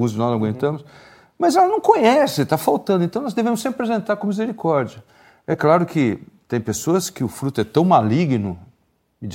de nós não aguentamos. Uhum. Mas ela não conhece, está faltando. Então nós devemos sempre apresentar com misericórdia. É claro que tem pessoas que o fruto é tão maligno, me